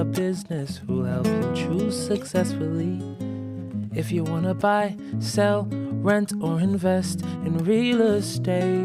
business who help you choose successfully. If you wanna buy, sell, rent, or invest in real estate,